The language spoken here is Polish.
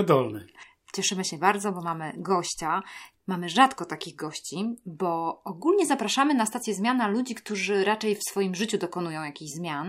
Nadolny. Cieszymy się bardzo, bo mamy gościa. Mamy rzadko takich gości, bo ogólnie zapraszamy na stację zmiana ludzi, którzy raczej w swoim życiu dokonują jakichś zmian,